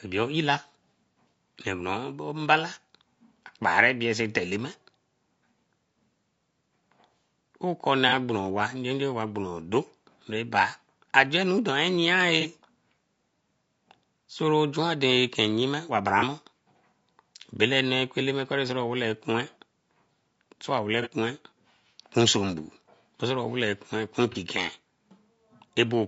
Bae bae ila mbala kparebie ken kai Eleme okan nee bro owa, owa bro odddo rabae ajor nu doreyea, sorohuan adeyo eken yime wabaramer, bele nee ku Eleme ko ra owale ekunwe sowa wde kunwe enso buo, owele kunwe eo kinkea. Abo